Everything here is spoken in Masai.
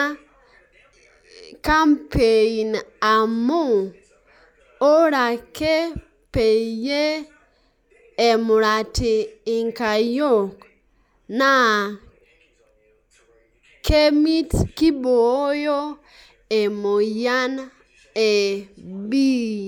campaign amu ore ake peyie emurati inkayiok naa kibooyo emoyian ebiitia.